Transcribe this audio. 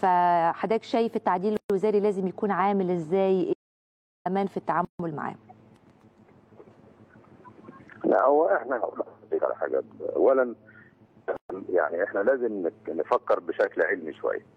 فحضرتك شايف التعديل الوزاري لازم يكون عامل ازاي ايه البرلمان في التعامل معاه لا هو احنا لك على حاجات اولا يعني احنا لازم نفكر بشكل علمي شويه